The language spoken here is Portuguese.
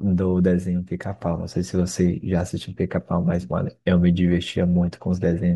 do desenho Pica-Pau. Não sei se você já assistiu Pica-Pau, mas, mano, eu me divertia muito com os desenhos